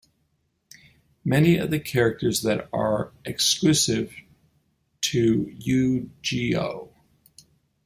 Many of the characters that are exclusive to Yu-Gi-Oh!